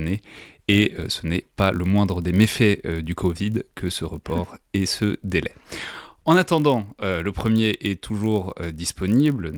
l'année. Et euh, ce n'est pas le moindre des méfaits du Covid que ce report et ce délai. En attendant, le premier est toujours disponible,